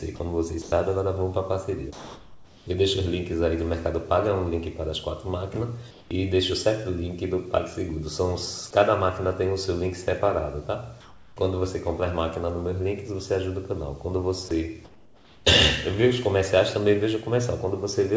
como vocês sabem, agora vamos para a parceria. Eu deixo os links aí do Mercado pago é um link para as quatro máquinas e deixo o certo link do PagSeguro. São cada máquina tem o seu link separado, tá? Quando você comprar máquina nos meus links, você ajuda o canal. Quando você vê os comerciais, também veja o comercial. Quando você vê